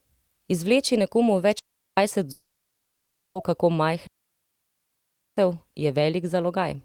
Izvleči nekomu več dvajset to, kako majhna žrtev, je velik zalogaj.